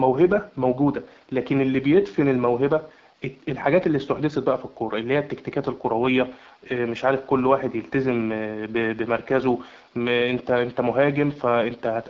موجودة لكن اللي بيدفن الموهبة الت- الحاجات اللي استحدثت بقى في الكورة اللي هي التكتيكات الكروية آه، مش عارف كل واحد يلتزم آه، ب- بمركزه م- انت انت مهاجم فانت